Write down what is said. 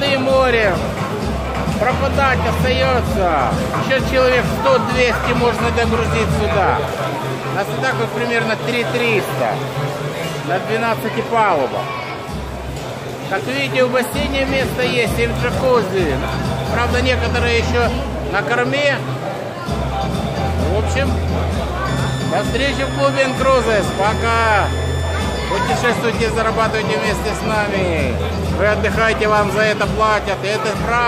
море. Пропадать остается. Еще человек 100-200 можно догрузить сюда. У Нас и так вот примерно 3300 на 12 палубах. Как видите, в бассейне место есть и в джакузи. Правда, некоторые еще на корме в общем, до встречи в клубе Интрузес. Пока! Путешествуйте, зарабатывайте вместе с нами. Вы отдыхайте, вам за это платят. И это